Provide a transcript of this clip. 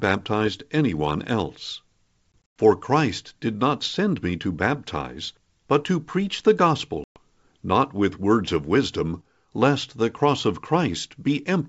baptized anyone else. For Christ did not send me to baptize, but to preach the gospel, not with words of wisdom, lest the cross of Christ be emptied